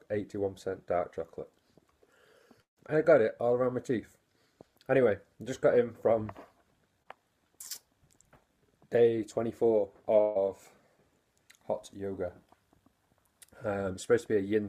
81% dark chocolate and i got it all around my teeth anyway just got in from day 24 of hot yoga um, it's supposed to be a yin